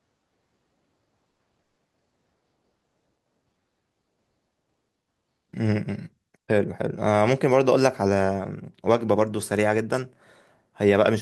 امم حلو حلو آه ممكن برضو اقول لك على وجبة برضو سريعة جدا هي بقى مش